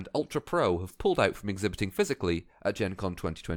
Ultra Pro have pulled out from exhibiting physically at Gen Con 2021,